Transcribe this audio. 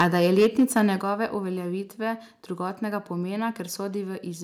A da je letnica njegove uveljavitve drugotnega pomena, ker sodi v